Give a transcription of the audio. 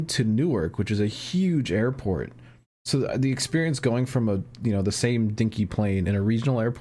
Newark, which is a huge airport. So the experience going from a you know the same dinky plane in a regional